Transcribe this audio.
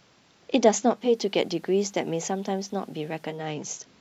it does not pay to get degrees that may sometimes not be recognised